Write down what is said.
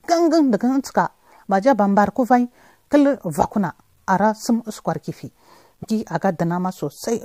nunu ɗigu insika aba barkubai kill jatina tsin uskarkifi maargi aga ɗumina tsudai